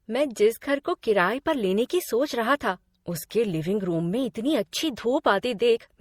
मैं जिस घर को किराए पर लेने की सोच रहा था, उसके लिविंग रूम में इतनी अच्छी धूप आती देख